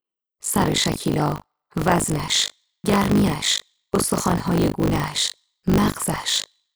سر شکیلا وزنش گرمیش استخانهای گونهش مغزش